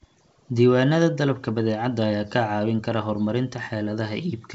Diiwaanada dalabka badeecada ayaa kaa caawin kara horumarinta xeeladaha iibka.